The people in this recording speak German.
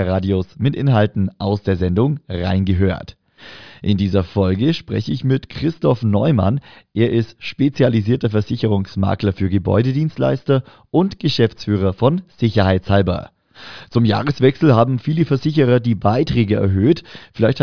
Handwerkerradios mit Inhalten aus der Sendung Reingehört. In dieser Folge spreche ich mit Christoph Neumann. Er ist spezialisierter Versicherungsmakler für Gebäudedienstleister und Geschäftsführer von Sicherheitshalber. Zum Jahreswechsel haben viele Versicherer die Beiträge erhöht. Vielleicht